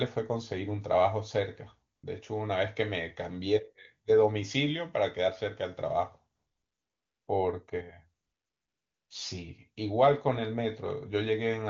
fue conseguir un trabajo cerca. De hecho, una vez que me cambié de domicilio para quedar cerca del trabajo, porque sí, igual con el metro, yo llegué en